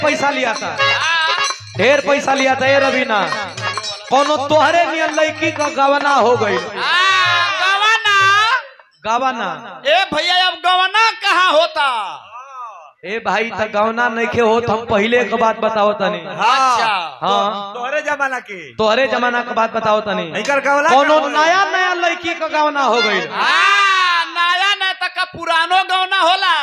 पैसा लिया था ढेर पैसा लिया था ये रवीना कोनो तोहरे नियन लड़की का गवना हो गई गवना गवना ए भैया अब गवना कहाँ होता ए भाई तो गौना नहीं नइखे होत हम पहले के बात बताओ तनी अच्छा। हाँ तो तोहरे जमाना के तोहरे जमाना के बात बताओ तनी हाँ। एकर गौना कोनो नया नया लड़की का गौना हो गई हां नया न त का पुरानो गौना होला